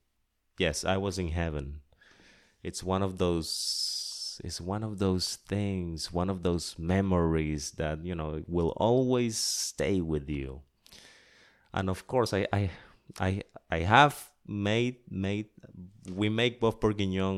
Yes, I was in heaven it's one of those it's one of those things one of those memories that you know will always stay with you and of course i i i, I have made made we make boeuf bourguignon